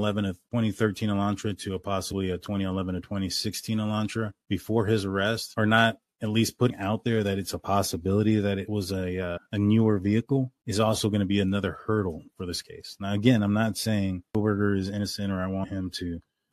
to 2013 Elantra to a possibly a 2011 to 2016 Elantra before his arrest, or not at least putting out there that it's a possibility that it was a uh, a newer vehicle is also going to be another hurdle for this case. Now, again, I'm not saying Goldberger is innocent or I want him to